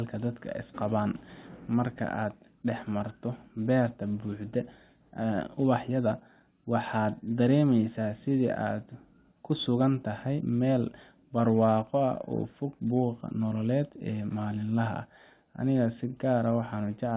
dadka u qabaan. Marka aad dhex marto beer buuxda oo roses ah, waxaad dareemaysaa sidii in aad ku sugan tahay meel barwaaqo ah oo ka fog buuqa nololeed ee maalinlaha ah. Aniga si gaar ah waxaan u